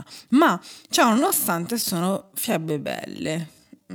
Ma ciononostante sono fiabe belle, mh,